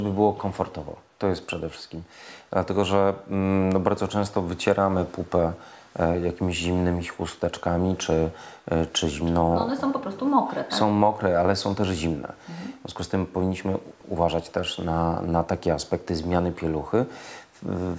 było komfortowo. To jest przede wszystkim. Dlatego, że mm, no, bardzo często wycieramy pupę e, jakimiś zimnymi chusteczkami czy, e, czy zimną. No one są po prostu mokre. Tak? Są mokre, ale są też zimne. Mhm. W związku z tym powinniśmy uważać też na, na takie aspekty zmiany pieluchy,